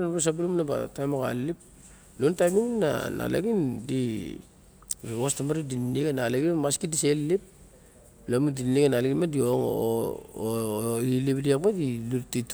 na viro sapu alamu a taim moxa alelep. Lion a taim nixin a nalaxin di, bostamore di nek a nalaxin miang di ilep idi, di